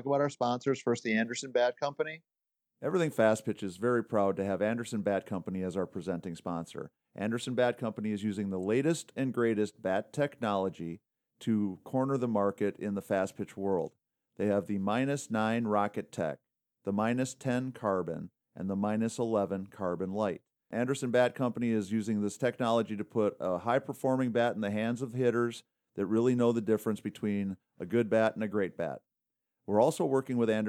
about our sponsors. First, the Anderson Bat Company. Everything Fast Pitch is very proud to have Anderson Bat Company as our presenting sponsor. Anderson Bat Company is using the latest and greatest bat technology to corner the market in the fast pitch world. They have the minus 9 rocket tech, the minus 10 carbon, and the minus 11 carbon light. Anderson Bat Company is using this technology to put a high performing bat in the hands of hitters that really know the difference between a good bat and a great bat. We're also working with